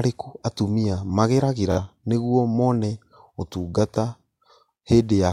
marĩkũ atumia mageragĩra nĩguo mone ũtungata hĩndĩ ya